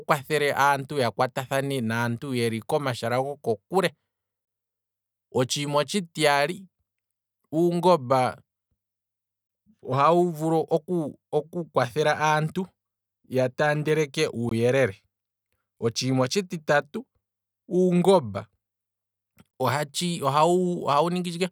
eta opo aantu ya kwata thane naantu yeli komashala goko kule, otshiima otshi tiyali, uungomba ohawu vulu oku- oku kwathela aantu, ya taandeleke uuyelele, otshiima otshi titatu, uungomba ohawu ohawu ohawu ningi tshike,